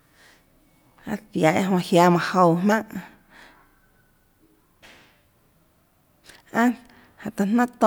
aâ ziahå jonã jiáâ manã jouã jmaùnhà aùnà jáhå taã jnanà tónhã aâ ziahå jmaùnhà jmaùnhà guiohà jmaùnhà aâ çanâ laãtaã jnanà